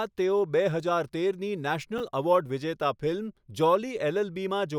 તેઓ બે હજાર તેરની નેશનલ એવોર્ડ વિજેતા ફિલ્મ 'જોલી એલએલબી' માં